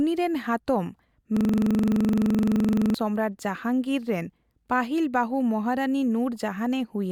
ᱩᱱᱤᱨᱮᱱ ᱦᱟᱛᱚᱢ ᱥᱚᱢᱨᱟᱴ ᱡᱟᱦᱟᱝᱜᱤᱨ ᱡᱟᱦᱟᱝᱜᱤᱨ ᱨᱮᱱ ᱯᱟᱹᱦᱤᱞ ᱵᱟᱹᱦᱩ ᱢᱚᱦᱟᱨᱟᱱᱤ ᱱᱩᱨ ᱡᱟᱦᱟᱱ ᱮ ᱦᱩᱭ